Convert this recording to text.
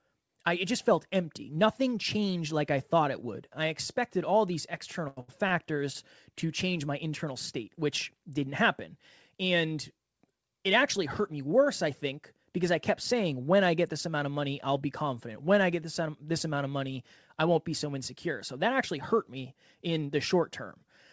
I, it just felt empty. Nothing changed like I thought it would. I expected all these external factors to change my internal state, which didn't happen. And it actually hurt me worse, I think, because I kept saying, when I get this amount of money, I'll be confident. When I get this, this amount of money, I won't be so insecure. So that actually hurt me in the short term.